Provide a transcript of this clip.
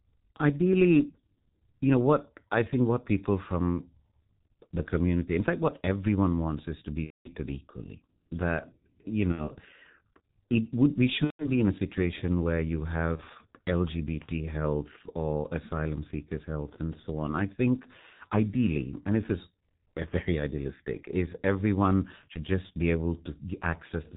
Ideally, you know what I think what people from the community, in fact, what everyone wants is to be treated equally. That you know, it would we shouldn't be in a situation where you have LGBT health or asylum seekers health and so on. I think ideally, and it's this very idealistic is everyone should just be able to access the